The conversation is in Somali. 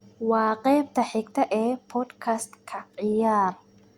waa qaybta xigta ee podcast ka ciyaar